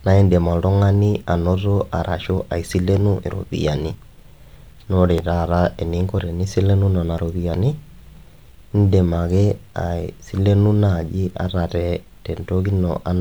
naindim oltungani ainoto ashu aisileno ropiyiani, na ore taata teninko tenisilenu nona ropiyani na indim ake aisilenu nai ata tentoki ino ana